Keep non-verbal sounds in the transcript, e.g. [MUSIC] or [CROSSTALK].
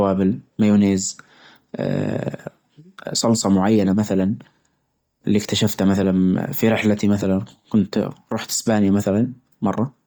التوابل مايونيز [HESITATION] صلصة معينة مثلا اللي اكتشفته مثلا في رحلتي مثلا كنت رحت اسبانيا مثلا مرة